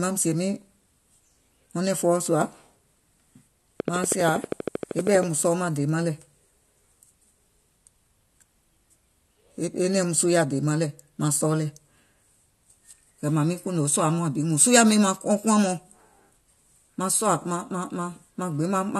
maŋ mùŋ sìè wɔŋ ɓɔ̀ɔ sùà, maaŋ sìà e ɓɛ̀ɛ sɔɔ maŋ dèè maŋ lɛ̀, e e e nɛ̀ɛŋ mùŋ suuyà dèè maŋ lɛ̀, kɛ̀ mȧŋ miŋ kùùnò sòa muàŋ bi, mùŋ suuyà miŋ maŋ kuàŋ mɔɔ̀ŋ, maŋ sòà maŋ maŋ gbiŋ maŋ